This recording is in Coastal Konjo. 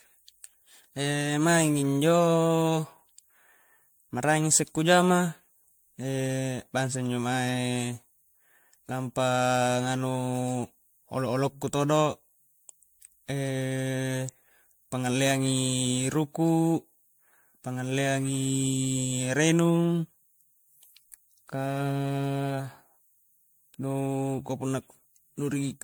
maing injo maraeng isse ku jama bangsa injo mae lampa nganu olo-olo ku todo pangalleang i ruku' pangalleangi erenung, ka nu ko punna ri